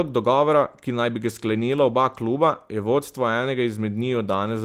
dogovora, ki naj bi ga sklenila oba kluba, je vodstvo enega izmed njiju danes